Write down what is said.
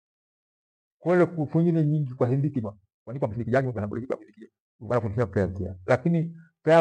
kole kufungire nyingi kwathindikijwa, kwanikwa mthindi thaji ache akuthinkije lakini petha